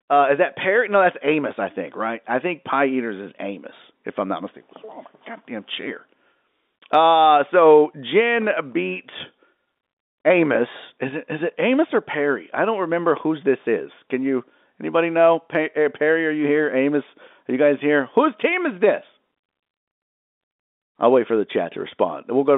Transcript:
uh is that Parrot? No, that's Amos, I think, right? I think Pie Eaters is Amos, if I'm not mistaken. What's wrong with my goddamn chair? Uh so Jen beat Amos. Is it is it Amos or Perry? I don't remember whose this is. Can you anybody know? Eh, Perry, are you here? Amos, are you guys here? Whose team is this? I'll wait for the chat to respond. and We'll go